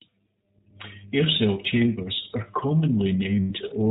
Air cell chambers are commonly named